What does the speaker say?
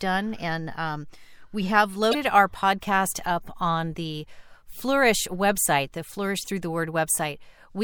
done, and um, we have loaded our podcast up on the Flourish website, the Flourish Through the Word website. We